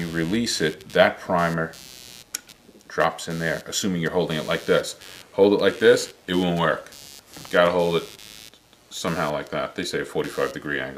you release it, that primer drops in there, assuming you're holding it like this. Hold it like this, it won't work. Gotta hold it somehow like that. They say a 45 degree angle.